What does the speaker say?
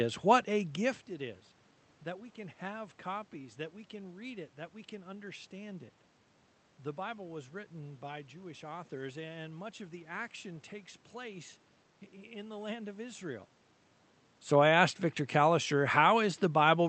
is, what a gift it is that we can have copies, that we can read it, that we can understand it. The Bible was written by Jewish authors, and much of the action takes place in the land of Israel. So I asked Victor Kalisher, how is the Bible